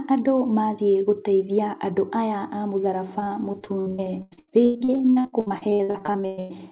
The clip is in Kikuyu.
andũ mathiĩ gũteithia andũ aya a mũtharaba mũtune, rĩngĩ na kũmahe thakame,